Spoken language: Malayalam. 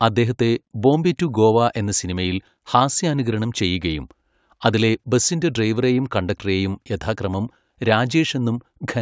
അദ്ദേഹത്തെ "ബോംബെ റ്റു ഗോവ" എന്ന സിനിമയിൽ ഹാസ്യാനുകരണം ചെയ്യുകയും അതിലെ ബസ്സിന്റെ ഡ്രൈവറെയും കണ്ടക്ടറെയും യഥാക്രമം 'രാജേഷ്' എന്നും